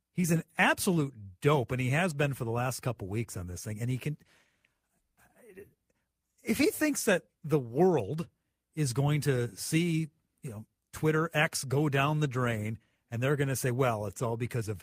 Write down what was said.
He's an absolute dope, and he has been for the last couple weeks on this thing. And he can, if he thinks that the world is going to see, you know, Twitter X go down the drain, and they're going to say, well, it's all because of